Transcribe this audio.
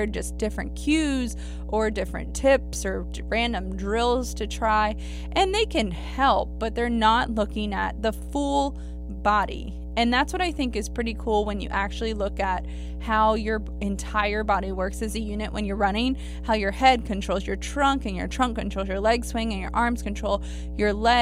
just different cues or different tips or random drills to try and they can help, but they're not looking at the full body and that's what I think is pretty cool when you actually look at how your entire body works as a unit when you're running, how your head controls your trunk and your trunk controls your leg swing and your arms control your legs.